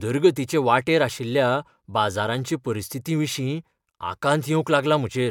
उदरगतीचे वाटेर आशिल्ल्या बाजारांचे परिस्थितीविशीं आकांत येवंक लागला म्हजेर.